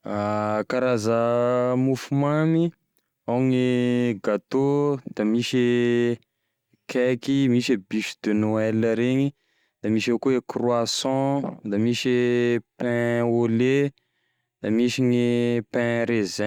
Karaza mofomamy, ao gne gateau da misy e cake, misy e buche de noel reny, da misy avao koa e croissant, misy e pain au lait, da misy gny pain raisin